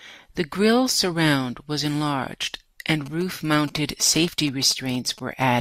The grill surround was enlarged, and roof mounted safety restraints were